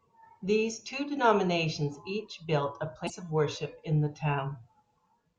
These two denominations each built a place of worship in the town.